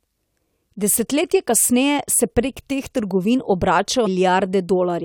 Desetletje kasneje se prek teh trgovin obračajo milijarde dolarjev.